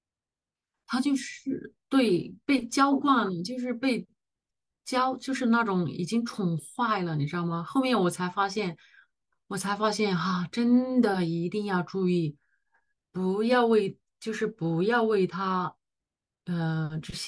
他就是对被娇惯了，就是被娇，就是那种已经宠坏了，你知道吗？后面我才发现，我才发现哈、真的一定要注意，不要喂，就是不要喂它，呃，这些